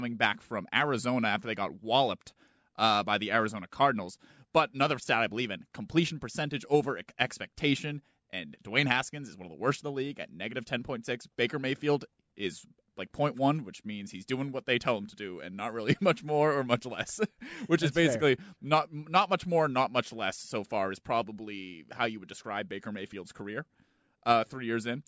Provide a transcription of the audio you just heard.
coming back from Arizona after they got walloped uh, by the Arizona Cardinals. But another stat I believe in completion percentage over expectation. And Dwayne Haskins is one of the worst in the league at negative 10.6. Baker Mayfield is like one, which means he's doing what they tell him to do and not really much more or much less, which That's is basically fair. not not much more, not much less so far is probably how you would describe Baker Mayfield's career uh, three years in.